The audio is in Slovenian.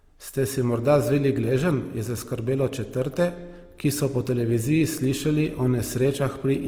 Sta si morda zvili gleženj, je zaskrbelo četrte, ki so po televiziji slišali o nesrečah pri